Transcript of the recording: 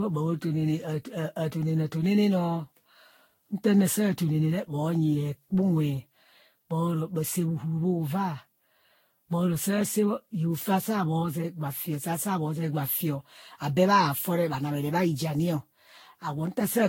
bhọ bho tonaanaa a tonana a tonana nẹ nta noo asaa tonaanaa re bhonyi hekpa unwe bhoro, bha saa bhuhu bhuvaa, bho ro saa sạạ bho, bhihu faa saa, gwa fin, bhihu faa saa bho zee gwa fio, abee bho haa foree bhanamere bhaijanio, agwo nta saa